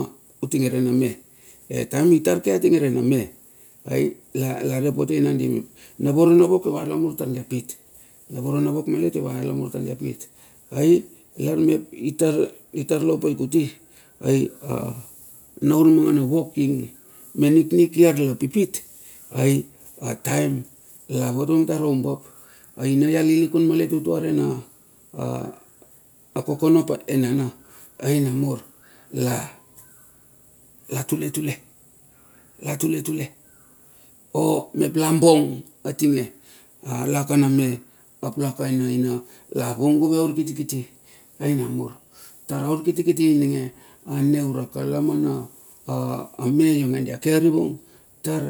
utinge rina me ai ataem itar ke atinge rena me. lare potei nandi mep navoro navok io va lamur tardia pit. Ai lar mep itar lo pai kuti. Ai anaur mangana wok ing me nik nikiar la pipit a taem la vatung tar oumbap aina ia lilikun malet utuare kokono ap enana. A laen nina naina lavung guve aur kiti kiti ai namur taur auriuti kiti ane ura kalamana me ionge. Dia ke arivung tar